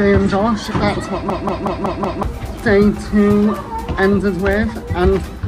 Jay and Josh. That's what day two ended with, and